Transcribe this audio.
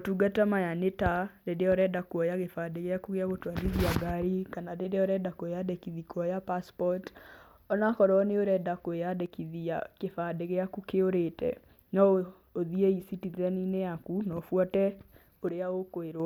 motungata maya nĩta; rĩrĩa ũrenda kũoya gĩbandĩ gĩaku gĩa gũtwarithia ngari, kana rĩrĩa ũrenda kwĩyandĩkithia kũoya passport ona akorwo nĩũrenda kwĩyandĩkithia kĩbandĩ gĩaku kĩũrĩte, no ũthiĩ E-Citizen - inĩ yaku na ũbuate ũrĩa ũkwĩrwo